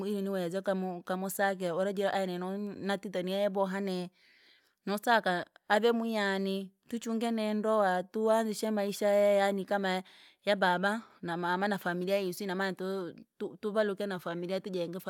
ili niweze kamu kamusakira ura jura ayi ninu natite ni ya yaboha neye, nosaka ave mwiyani, tuchunga neye ndoa, tuwanzishe maisha yaani kama ya! Yababa, na mama, na familia yiswi inamaana ntu- tuvaluke nafamilia tujenge